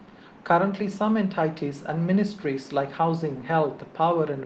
currently some entities and ministries like housing health power and